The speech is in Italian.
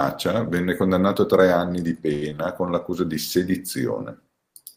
venne condannato a tre anni di pena con l'accusa di sedizione.